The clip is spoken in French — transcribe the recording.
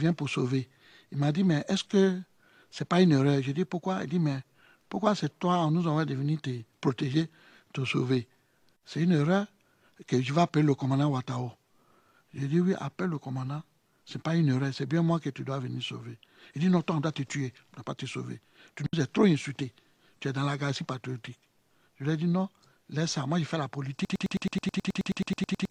vient pour sauver. Il m'a dit, mais est-ce que ce n'est pas une erreur J'ai dit, pourquoi Il dit, mais pourquoi c'est toi, nous, on va venir te protéger, te sauver C'est une erreur que je vais appeler le commandant Watao. J'ai dit, oui, appelle le commandant. Ce n'est pas une erreur, c'est bien moi que tu dois venir sauver. Il dit, non, toi, on doit te tuer, on ne doit pas te sauver. Tu nous as trop insultés. Tu es dans la galaxie patriotique. Je lui ai dit, non, laisse ça, moi, je fais la politique,